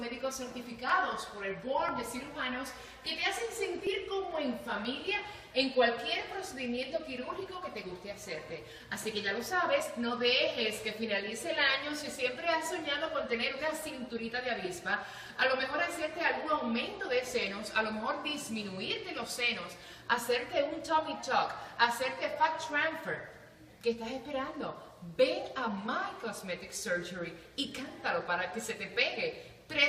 médicos certificados por el Board de Cirujanos que te hacen sentir como en familia en cualquier procedimiento quirúrgico que te guste hacerte. Así que ya lo sabes, no dejes que finalice el año si siempre has soñado con tener una cinturita de avispa, a lo mejor hacerte algún aumento de senos, a lo mejor disminuirte los senos, hacerte un tummy tuck, hacerte fat transfer. ¿Qué estás esperando? Ven a My Cosmetic Surgery y cántalo para que se te pegue.